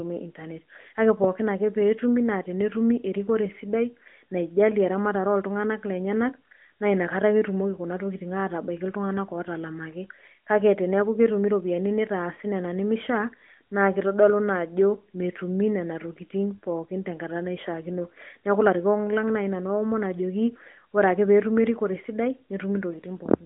internet kake pookin ake tenetum, naa tenetumi erikore, sidai, naijalie eramatare ooltunganak lenyanak, na inkata ake etumoki kuna tokitin aatabaiki iltunganak ootalamaki. kake teneku ketumi iropiyiani, nitasi nena nimishaa naa kitodolu naa ajo, metumi nena tokitin pookin tenkata naishaakino. neku iarkikok lang naji nanu aomon ajoki, ore ake pyie etumi erikore sidai netumi, intokitin